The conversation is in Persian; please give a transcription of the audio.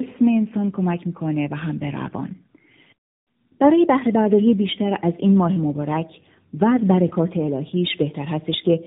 انسان کمک میکنه و هم به روان برای بهره برداری بیشتر از این ماه مبارک و از برکات الهیش بهتر هستش که